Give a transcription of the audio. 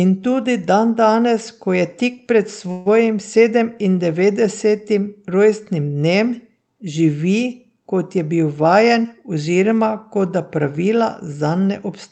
In tudi dandanes, ko je tik pred svojim sedemindevetdesetim rojstnim dnem, živi, kot je bil vajen oziroma kot da pravila zanj ne